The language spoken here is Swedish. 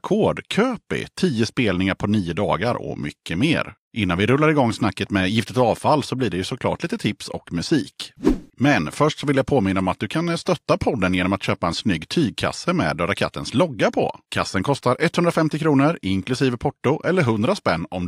Startackord, Köpi, 10 spelningar på 9 dagar och mycket mer. Innan vi rullar igång snacket med Giftigt avfall så blir det ju såklart lite tips och musik. Men först vill jag påminna om att du kan stötta podden genom att köpa en snygg tygkasse med Döda kattens logga på. Kassen kostar 150 kronor inklusive porto eller 100 spänn om